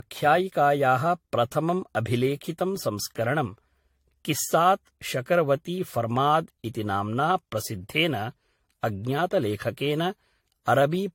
आख्यायिकायाः प्रथमम् अभिलेखितं संस्करणं, क़िस्सात् शकरवती फ़रमाद् इति नाम्ना प्रसिद्धेन अज्ञातलेखकेन